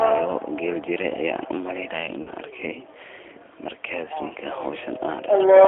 geel jire aya umalaeynaya ini argay, marka hooshan an